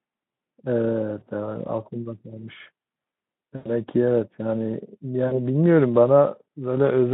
Evet, evet aklımda kalmış. Demek ki evet yani yani bilmiyorum bana böyle özel